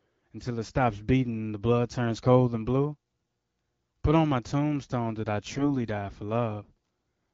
until it stops beating and the blood turns cold and blue? Put on my tombstone that I truly died for love,